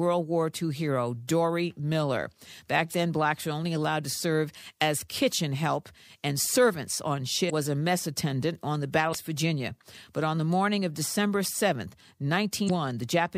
World War II hero, Dory Miller. Back then, blacks were only allowed to serve as kitchen help and servants on ships. was a mess attendant on the battleship West Virginia. But on the morning of December 7th, 1941, the Japanese